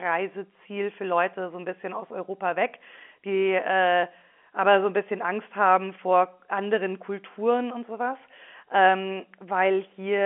Anfängerreiseziel für Leute so ein bisschen aus Europa weg, die äh, aber so ein bisschen Angst haben vor anderen Kulturen und sowas, ähm, weil hier,